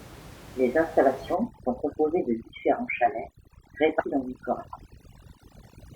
Les installations sont composées de différents chalets répartis dans une forêt.